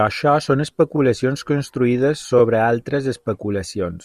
això són especulacions construïdes sobre altres especulacions.